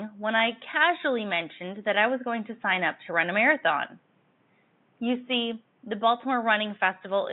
when I casually mentioned that I was going to sign up to run a marathon. You see, the Baltimore Running Festival